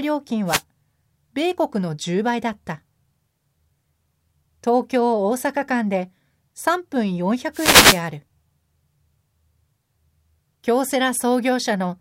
料金は米国の10倍だった。東京大阪間で3分400円である。京セラ創業者の